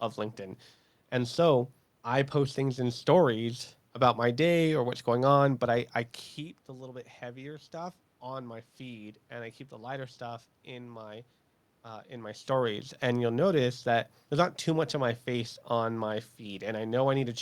of LinkedIn. And so I post things in stories about my day or what's going on, but I, I keep the little bit heavier stuff on my feed and I keep the lighter stuff in my uh, in my stories. And you'll notice that there's not too much of my face on my feed. And I know I need to